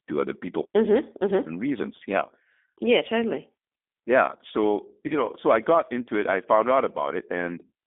to other people mm-hmm, mm-hmm. and reasons. Yeah. Yeah, totally. Yeah. So, you know, so I got into it, I found out about it, and